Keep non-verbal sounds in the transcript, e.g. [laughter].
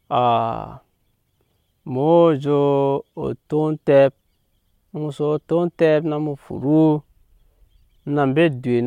[hesitation] muo jo o totɛp mu soo totɛp na mu furu na ambe edoi